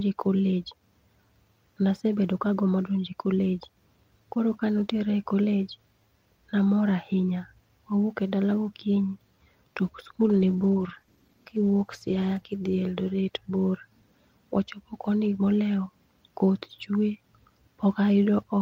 e college ne asebedo ka agombo donjo e college koro ka ne otera e college ne amor ahinya ,ne awuok e dala go kinyi to skul ne bor. Kiwuok Siaya ki idhi Eldore bor, wachopo koni molewo koth be chwe ok ayudo